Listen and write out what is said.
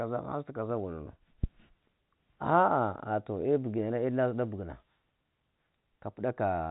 kaza, saŋa sa t’ kaza go lo ahh eh to eh naya bəg na eh ndaw zəɗa bəg na, ka pəɗaka